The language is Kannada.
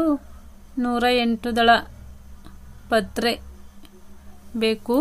ನೂರ ಎಂಟು ದಳ ಪತ್ರೆ ಬೇಕು